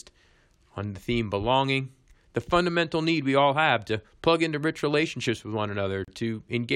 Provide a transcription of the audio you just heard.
on the theme belonging, the fundamental need we all have to plug into rich relationships with one another, to engage